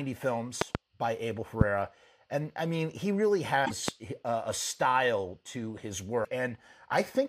films by Abel Ferrara. And I mean, he really has a, uh, a style to his work. And I think